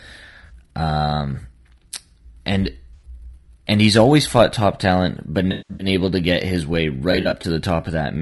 Um, and and he's always fought top talent but never been able to get his way right up to the top of that